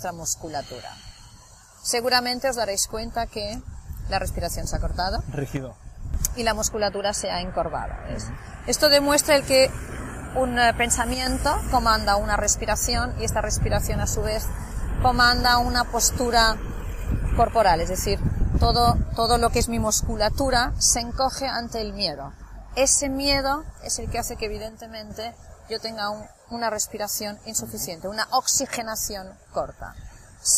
musculatura. Seguramente os daréis cuenta que la respiración se ha cortado. Rígido. Y la musculatura se ha encorvado. Esto demuestra el que un eh, pensamiento comanda una respiración y esta respiración a su vez comanda una postura corporal, es decir, todo, lo que es mi musculatura se encoge ante el miedo. Ese miedo es el que hace que evidentemente yo tenga una respiración insuficiente, una oxigenación corta. Si